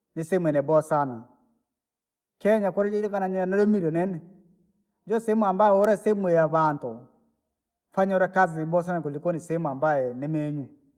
ni sehemu yabowa saana. Kenya kura jiria na noobadomine nene, josehemu ambayo ujue sehemu yavaantu, fanya uni kaki vyaboowa saana kulikoni sehemu sehemu amabayo ni meeriyu,